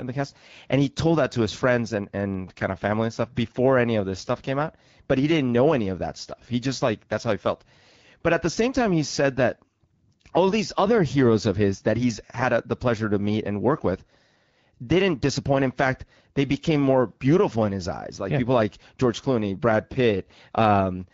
in the cast, and he told that to his friends and and kind of family and stuff before any of this stuff came out. But he didn't know any of that stuff. He just like that's how he felt. But at the same time, he said that all these other heroes of his that he's had a, the pleasure to meet and work with didn't disappoint. In fact, they became more beautiful in his eyes. Like yeah. people like George Clooney, Brad Pitt, um,